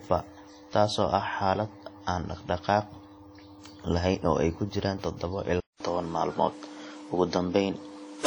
pupa, taasoo ah xaalad aan dhaqdhaqaaq lahayn oo ay ku jiraan toddobo ilaa toban maalmood. Ugu dambayn,